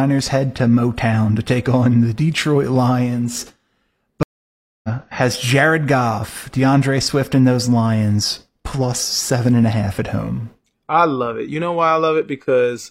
head to Motown to take on the Detroit Lions. has Jared Goff, DeAndre Swift, and those Lions plus seven and a half at home. I love it. You know why I love it? Because